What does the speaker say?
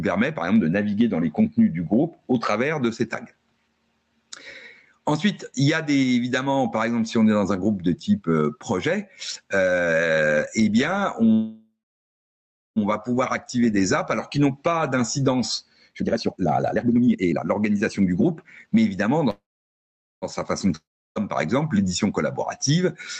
me permet, par exemple, de naviguer dans les contenus du groupe au travers de ces tags. Ensuite, il y a des, évidemment, par exemple, si on est dans un groupe de type euh, projet, euh, eh bien, on va pouvoir activer des apps, alors qui n'ont pas d'incidence, je dirais, sur l'ergonomie et l'organisation du groupe, mais évidemment dans sa façon de comme par exemple l'édition collaborative,